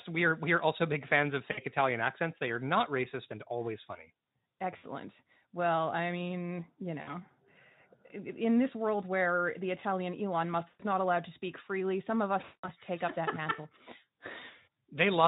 we are we are also big fans of fake Italian accents. They are not racist and always funny. Excellent. Well, I mean, you know, in this world where the Italian Elon Musk is not allowed to speak freely, some of us must take up that mantle. They lost